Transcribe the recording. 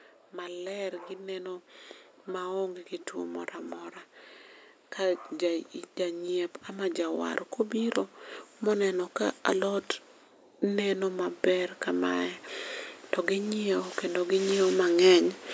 maler gineno maonge gi tuo moro amora. Ka janyiew [cs6ama jawar ka obiro ma oneno ka alot neno maber kamae to ginyiewo kendo ginyiewo mang'eny